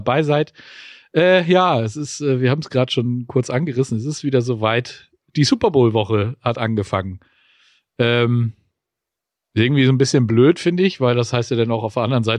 dabei seid. Äh, ja, es ist, äh, wir haben es gerade schon kurz angerissen. Es ist wieder soweit. Die Super Bowl-Woche hat angefangen. Ähm, irgendwie so ein bisschen blöd, finde ich, weil das heißt ja dann auch auf der anderen Seite